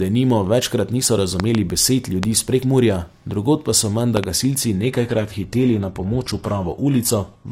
denimo, večkrat niso razumeli besed ljudi iz Prekmurja, drugod pa so menda gasilci nekajkrat hiteli na pomoč v pravo ulico,